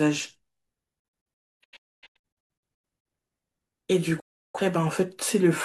visage. Et du après, ben en fait, c'est le